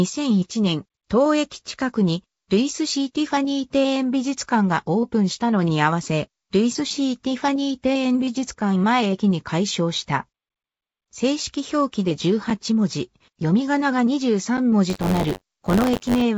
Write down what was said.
2001年、当駅近くに、ルイス・シー・ティファニー庭園美術館がオープンしたのに合わせ、ルイス・シー・ティファニー庭園美術館前駅に改称した。正式表記で18文字、読み仮名が23文字となる、この駅名